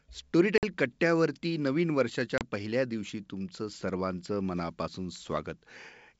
Storytel कट्ट्यावरती नवीन वर्षाच्या पहिल्या दिवशी तुमचं सर्वांचं मनापासून स्वागत